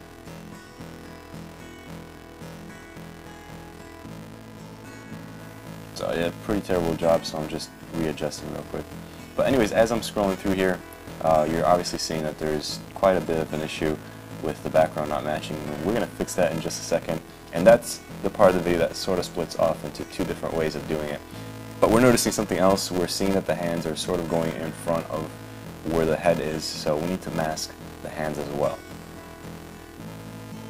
So I did a pretty terrible job, so I'm just readjusting real quick. But anyways, as I'm scrolling through here, uh, you're obviously seeing that there is quite a bit of an issue with the background not matching. We're going to fix that in just a second. And that's the part of the video that sort of splits off into two different ways of doing it. But we're noticing something else. We're seeing that the hands are sort of going in front of where the head is, so we need to mask the hands as well.